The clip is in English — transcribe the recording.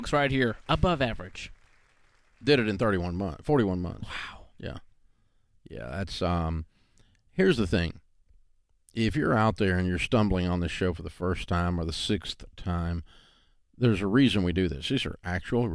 right here, above average. Did it in 31 months, 41 months. Wow. Yeah. Yeah, that's um here's the thing. If you're out there and you're stumbling on this show for the first time or the sixth time, there's a reason we do this. These are actual